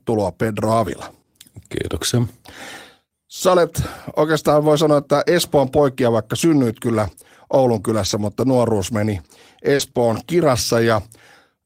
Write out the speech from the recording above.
Pedro Avila. Kiitoksia. Sä olet, oikeastaan voi sanoa, että Espoon poikia, vaikka synnyit kyllä – Oulun kylässä, mutta nuoruus meni Espoon kirassa ja